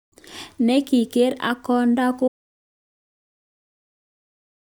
Nekigere ak konda